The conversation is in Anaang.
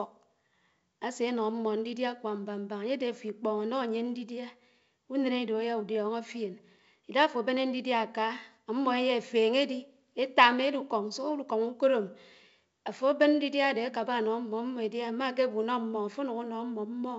ásó ánó ámmó ñdídíá kurá mbáñ mbáñ áyédé áf’iapéñ ánó ányé ñdidiá, ùnén ádò áyá ùdúñó fíén Ídáhó áfó ábéné ñdídiá áká, ámmó éyá étéhé édí étám édikóñ, ùsùkó édùkóñ ùkòdm, áfó ábén ñdídíá ádé ákábá ánó ámmó ámmó édíá, márébì ùnó mmóñ áfò ánùñ ánó ámmó mméñ